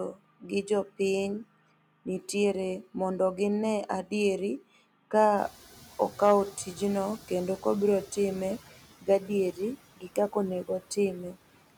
gi jopiny nitiere mondo ginee adieri ka okao tijno kendo kobrotime gadieri gi kakonegotime.